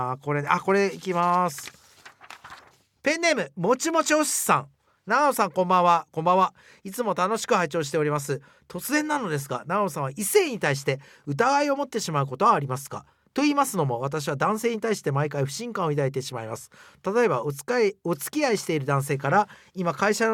これあこれいきますペンネームもちもちおしさんなおさんこんばんはこんばんはいつも楽しく拝聴しております突然なのですがなおさんは異性に対して疑いを持ってしまうことはありますかと言いますのも私は男性に対して毎回不信感を抱いてしまいます例えばお使いお付き合いしている男性から今会社